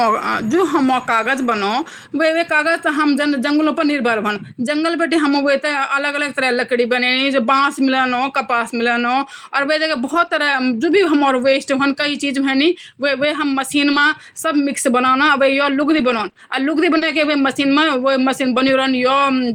कंगारू ची वो ऑस्ट्रेलिआ मा जन वो रेतुला इलाका ची कंट्री इलाका ची वे मा वू की करदा की जम्प मार्दा वेका जो पिछङा खोता हौंडा वे पर स्प्रिंग लघु रेंदु और जबी वो जंप मार लघु तह वेका टेंगा पिछने बैठीं छुड़ा वे जांद